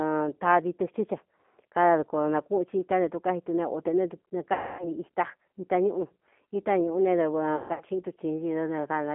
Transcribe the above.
tadii tɨchɨ́ cha kada dɨko nakúꞌ chi itá ne tukáji tune oo tē nenekai ita ita ñúꞌu itá ñūꞌu ne dɨvɨ kachiꞌín tuchincii dá ɨaa